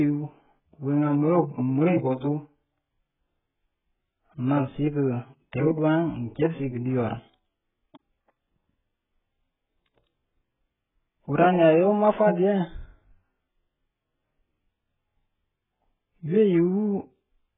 yayu, wenga muru murekotu man siki tewuduweng n ke siki diwaran, wureni ayo ma fwadi we yayu wu